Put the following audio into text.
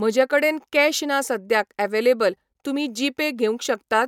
म्हजे कडेन कॅश ना सद्द्याक अवेलॅबल तुमी जी पे घेवंक शकतात